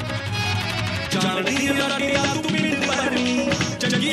ਲਾਡੀ ਦਾ ਤੂੰ ਪਿੰਡ ਭਰਮੀ ਚੰਗੀ